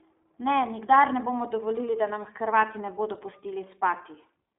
Ne, nikdar ne bomo dovolili, da nam Hrvati ne bodo pustili spati!